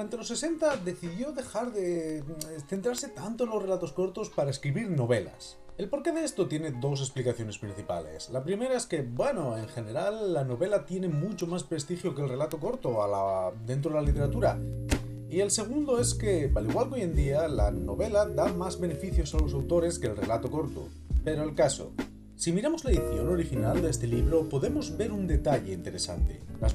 durante los 60 decidió dejar de mm, centrarse tanto en los relatos cortos para escribir novelas. El porqué de esto tiene dos explicaciones principales. La primera es que, bueno, en general la novela tiene mucho más prestigio que el relato corto dentro de la literatura. Y el segundo es que, al igual que hoy en día, la novela da más beneficios a los autores que el relato corto. Pero el caso, si miramos la edición original de este libro, podemos ver un detalle interesante. Las